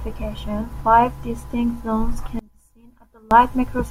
ossification, five distinct zones can be seen at the light-microscope